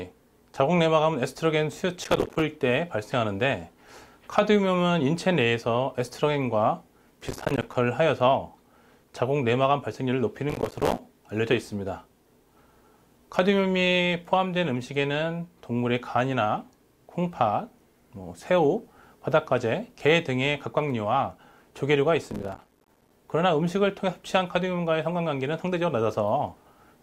자궁 내막암은 에스트로겐 수치가 높을 때 발생하는데 카드뮴은 인체 내에서 에스트로겐과 비슷한 역할을 하여서 자궁 내막암 발생률을 높이는 것으로 알려져 있습니다. 카드뮴이 포함된 음식에는 동물의 간이나 콩팥, 뭐 새우, 바닷가재, 게 등의 각광류와 조개류가 있습니다. 그러나 음식을 통해 섭취한 카드뮴과의 상관관계는 상대적으로 낮아서